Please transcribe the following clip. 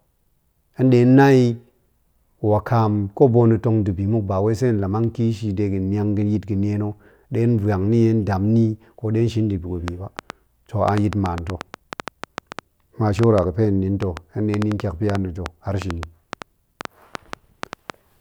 hen ɗe na i, wakam kobo na̱ tong da̱ bi muk ba wai se la mang kishi de ga̱ niang ga̱ yit ga̱ nie na̱ ɗe hen va̱ang ni, ɗe hen dam ni ko ɗe hen shin da̱ bi ba, to a yit nmaan ta̱, kuma shora ga̱ fe hen nin ta̱, hen ɗe nin ƙiakpia na̱ ta̱ har shini.